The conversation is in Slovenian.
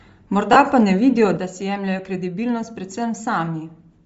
Morda pa ne vidijo, da si jemljejo kredibilnost predvsem sami?